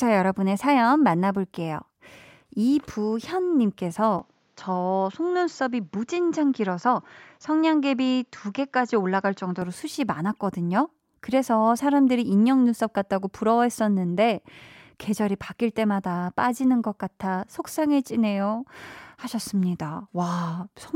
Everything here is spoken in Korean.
여러분의 사연 만나볼게요. 이부현님께서 저 속눈썹이 무진장 길어서 성냥개비 두 개까지 올라갈 정도로 숱이 많았거든요. 그래서 사람들이 인형 눈썹 같다고 부러워했었는데 계절이 바뀔 때마다 빠지는 것 같아 속상해지네요. 하셨습니다. 와,